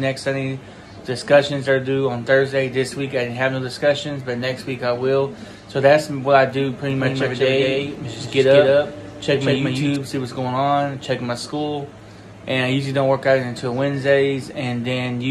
next Sunday. Discussions are due on Thursday. This week I didn't have no discussions, but next week I will. So that's what I do pretty much every day. Is just get up check my YouTube, see what's going on, check my school. And I usually don't work out until Wednesdays. And then